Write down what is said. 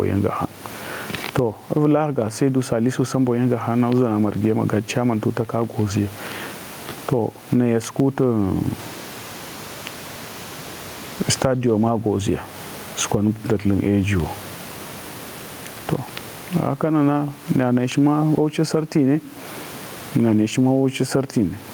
yin gahan, to avla ghga saidu sahisu samboyin gahan na udʒanga marghi ya maga chairman tutaka awozi. To naya sukut stadun ma gwaoziya, sukwa napta lan ngo to aghakanana, nech ma wawucha sarhine, nanechma wa wucha sentna